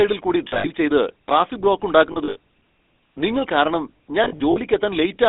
സൈഡിൽക്കൂടി drive ചെയ്ത് traffic block ഉണ്ടാക്കുന്നത്? നിങ്ങൾ കാരണം ഞാൻ ജോലിക്കെത്താൻ ലേറ്റ്